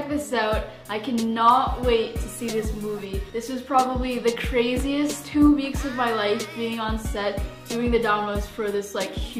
this out. I cannot wait to see this movie. This was probably the craziest two weeks of my life being on set doing the dominoes for this like